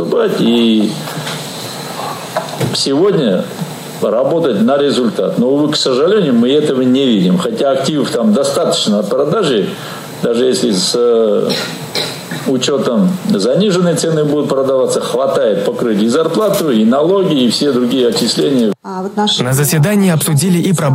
поступать. И сегодня работать на результат. Но, увы, к сожалению, мы этого не видим. Хотя активов там достаточно от продажи, даже если с э, учетом заниженной цены будут продаваться, хватает покрыть и зарплату, и налоги, и все другие отчисления. А на заседании обсудили и